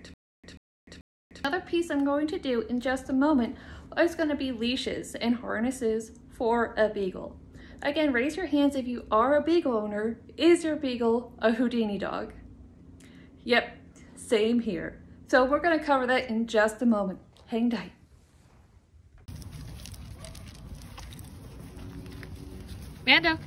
another piece I'm going to do in just a moment is gonna be leashes and harnesses for a beagle. Again, raise your hands if you are a beagle owner. Is your beagle a Houdini dog? Yep, same here. So we're gonna cover that in just a moment. Hang tight. Mando.